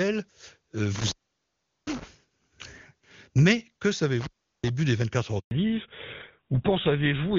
Piel, euh, vous mais que savez-vous débuts des 24 heures livre ou qu'en savez-vous